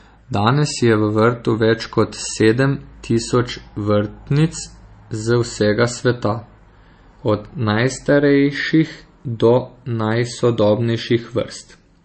Danes je v vrtu več kot sedem tisoč vrtnic z vsega sveta, od najstarejših do najsodobnejših vrst.